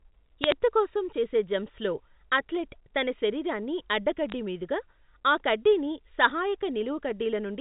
ఎత్తు కోసం చేసే జంప్స్లో, అథ్లెట్ తన శరీరాన్ని అడ్డ కడ్డీ మీదుగా, ఆ కడ్డీని సహాయక నిలువుకడ్డిల నుండి